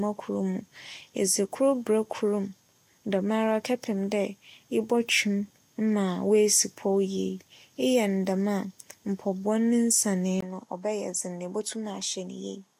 kor mu. Edze kor bra kor mu dɛmara kɛpem dɛ ebͻtwe mu ma esi pͻw yie. eyɛ no dɛm a mpaboa no ne nsanee no ͻbɛyɛ dzen. ibotum ahyɛ no yie.